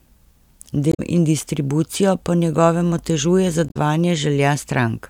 in distribucijo po njegovem otežuje zadovoljevanje želja strank.